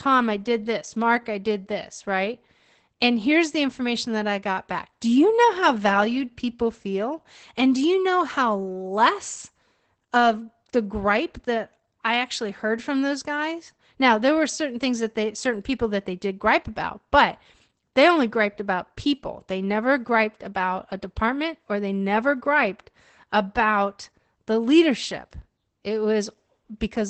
Tom, I did this. Mark, I did this. Right." And here's the information that I got back. Do you know how valued people feel? And do you know how less of the gripe that I actually heard from those guys? Now, there were certain things that they, certain people that they did gripe about, but they only griped about people. They never griped about a department or they never griped about the leadership. It was because